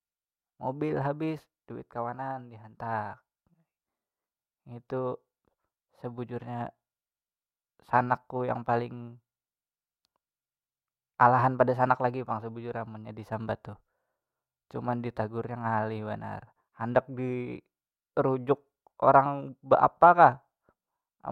Mobil habis duit kawanan di hantak ngitu sabujurnya sanakku yang paling alahan pada sanak lagi pang sabujurnya munnya disambat tuh cuma ditagurnya ngalih banar handak di terujuk orang beapa kah